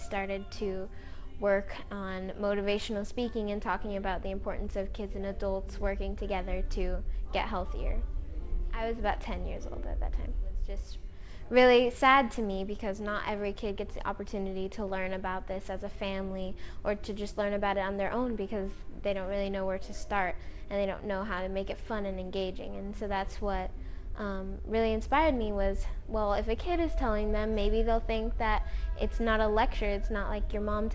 started to work on motivational speaking and talking about the importance of kids and adults working together to get healthier. I was about 10 years old at that time. It's just really sad to me because not every kid gets the opportunity to learn about this as a family or to just learn about it on their own because they don't really know where to start and they don't know how to make it fun and engaging. And so that's what um, really inspired me was well, if a kid is telling them, maybe they'll think that it's not a lecture. It's not like your mom